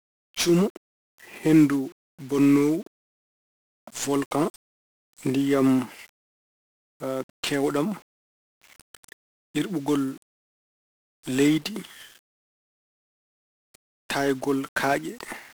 Cumu, henndu bonnoowu, wolka, ndiyam keewɗam, yerɓugol leydi, taygol kaaƴe.